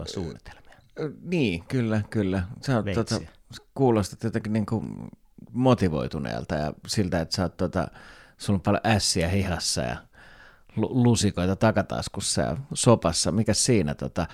suunnitelma. Niin, kyllä, kyllä. Sä tota, kuulostat jotenkin niin kuin motivoituneelta ja siltä, että sä oot, tota, sulla on paljon ässiä hihassa ja lusikoita takataskussa ja sopassa. Mikä siinä? Tota,